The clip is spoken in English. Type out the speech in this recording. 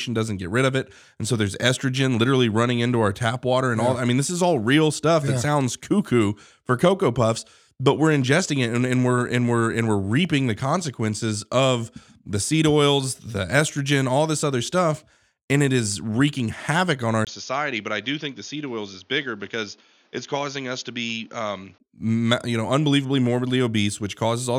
doesn't get rid of it. And so there's estrogen literally running into our tap water and yeah. all. I mean, this is all real stuff yeah. sounds cuckoo for Cocoa Puffs, but we're ingesting it and, and we're and we're and we're reaping the consequences of the seed oils, the estrogen, all this other stuff. And it is wreaking havoc on our society. But I do think the seed oils is bigger because it's causing us to be um, you know, unbelievably morbidly obese, which causes all